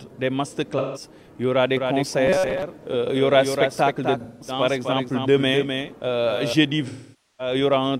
des masterclass, il y aura des concerts, euh, il y aura un spectacle de par exemple, demain. Euh, jeudi y, aura un